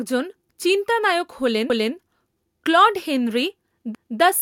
একজন চিন্তানায়ক হলেন ক্লড হেনরী দ্য